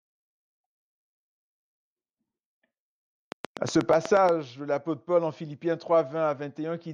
à ce passage de l'apôtre Paul en Philippiens 3.20 à 21 qui